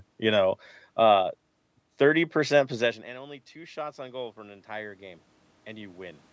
you know. Uh 30% possession and only two shots on goal for an entire game and you win.